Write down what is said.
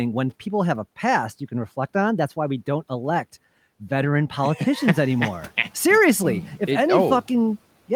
When people have a past you can reflect on, that's why we don't elect veteran politicians anymore. Seriously, if it, any oh. fucking